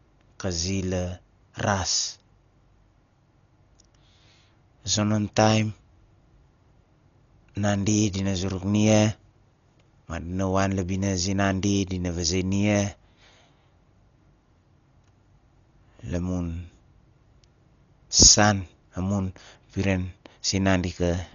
ka zi la ras a zonon taim nandi diva zuruk nia madina wan la bina zinandi dina vazei nia la mun san amun piran sinandi ka